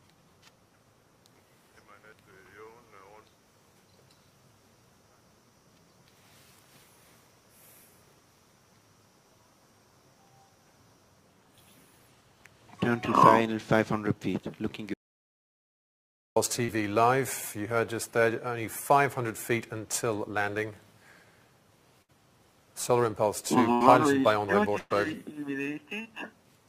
down to final 500 feet. Looking good. Impulse TV live. You heard just there, only 500 feet until landing. Solar Impulse 2, piloted by Andre Borschberg.